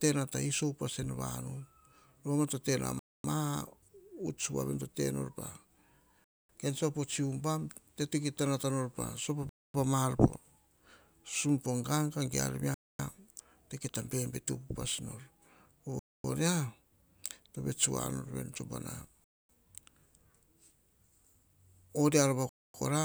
Romana tsan vets wa veni taen no bia tena ge ar vati totena kean tsa op o tsi ubam to mukai ta rova kara